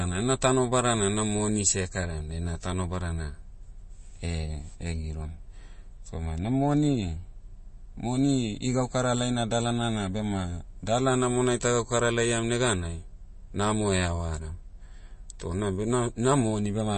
na tanobada na moni seh ekaraim heina tanobada na, eh- ehegirom. Toma na moni- moni igaukara laina dalana na bema, dala namonai ta gaukara laiam neganai, namo ehavaram. Toh una be- na- na moni bema,